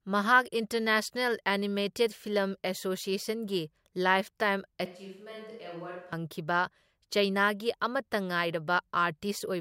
ꯃꯍꯥꯛ international animated film ꯑꯦꯁꯣꯁꯤꯑꯦꯁꯟꯗꯒꯤ lifetime achievement award ꯐꯪꯈꯤꯕ ꯆꯥꯏꯅꯥꯒꯤ ꯑꯃꯠꯇ ꯉꯥꯏꯔꯕ ꯑꯥꯔꯇꯤꯁꯠ